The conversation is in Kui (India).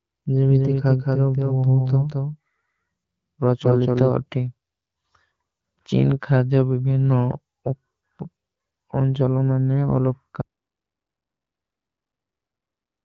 ଜୀଵିତୀ ଖାତେ ହୋ ବହୁତ ରଚଲିତ। ଆତୀ ଚେନ ଖାତେ ହୋ ଭୀଭୀନ ନ। ଉନ୍ଜଲନାନେ ଅଲଗ କା